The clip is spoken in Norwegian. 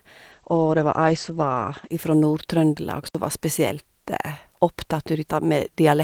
Og det var ei som var ifra Nord-Trøndelag som var spesielt opptatt av dette med